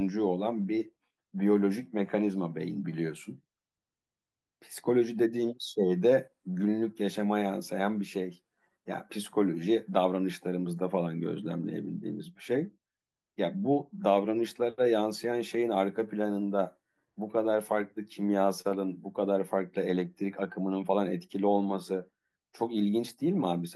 boncuğu olan bir biyolojik mekanizma beyin biliyorsun. Psikoloji dediğin şey de günlük yaşama yansıyan bir şey. Ya psikoloji davranışlarımızda falan gözlemleyebildiğimiz bir şey. Ya bu davranışlara yansıyan şeyin arka planında bu kadar farklı kimyasalın, bu kadar farklı elektrik akımının falan etkili olması çok ilginç değil mi abi